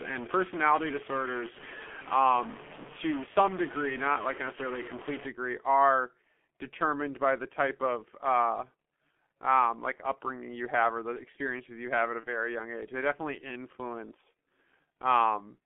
and personality disorders um, to some degree not like necessarily a complete degree are determined by the type of uh, um, like upbringing you have or the experiences you have at a very young age they definitely influence um,